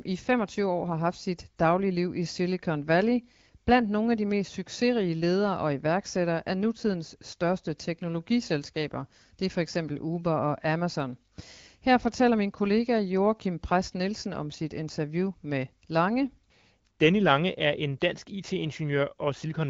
i 25 år har haft sit daglige liv i Silicon Valley, blandt nogle af de mest succesrige ledere og iværksættere af nutidens største teknologiselskaber. Det er for eksempel Uber og Amazon. Her fortæller min kollega Joachim Præst Nielsen om sit interview med Lange. Danny Lange er en dansk IT-ingeniør og Silicon